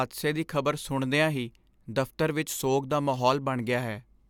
ਹਾਦਸੇ ਦੀ ਖ਼ਬਰ ਸੁਣਦਿਆਂ ਹੀ ਦਫ਼ਤਰ ਵਿੱਚ ਸੋਗ ਦਾ ਮਾਹੌਲ ਬਣ ਗਿਆ ਹੈ।